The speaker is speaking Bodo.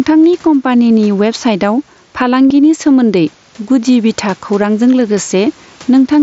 नोंथांनि क'म्पानिनि वेबसाइटआव फालांगिनि सोमोन्दै गुदि बिथा खौरांजों लोगोसे नोंथांजों